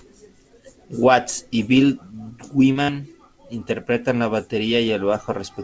Watts y Bill Wyman interpretan la batería y el bajo